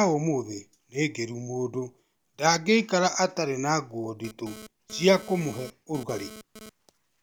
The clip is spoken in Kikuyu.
ũmũthĩ nĩ ngĩru mũndũ ndangĩikara atarĩ na nguo ndito cia kumuhe urũgarĩ